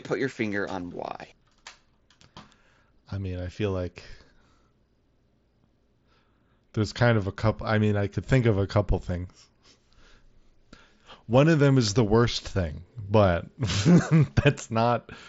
put your finger on why. I mean, I feel like there's kind of a couple. I mean, I could think of a couple things. One of them is the worst thing, but that's not.